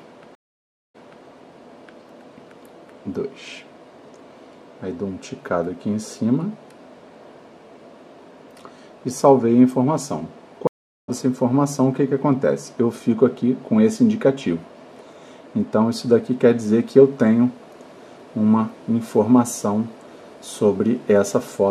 2. Aí dou um ticado aqui em cima e salvei a informação. Quando essa informação, o que, que acontece? Eu fico aqui com esse indicativo. Então, isso daqui quer dizer que eu tenho uma informação sobre essa foto